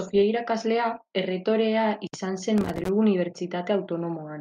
irakaslea, erretorea izan zen Madrilgo Unibertsitate Autonomoan.